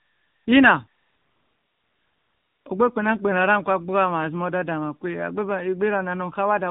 yina okbekpenangkpen arang ka abua azimi odadami akwa ogbr danny anong kawada